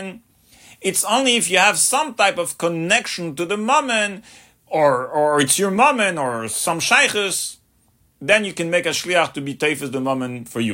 it's only if you have some type of connection to the mammon, or, or it's your mammon, or some shaykhus, then you can make a shliach to be tefes the mammon for you.